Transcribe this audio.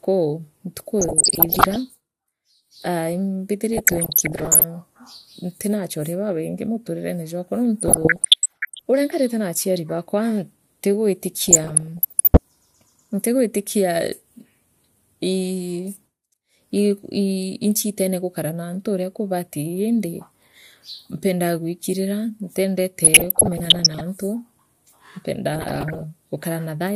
ntukuu iithiraa aa i mbithiritwe nkithirwa ntina achore babaingi muturirene jwakwa nontu uria nkarite raachiari baakwa ntigwitikia ntigwitikia ii ii iinchiitene gukara naantu uria kubati indi mbendaa gwikirina ntiendete kumenana naantu mpendaa gukara naa thayu